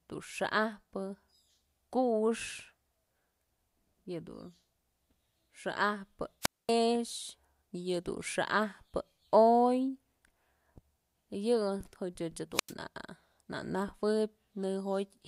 dun xa'ajpë kuxë, yëdun wa'ajpë e'exë y yëdun xa'ajpë o'oy yë ëch na najueb nëjotyë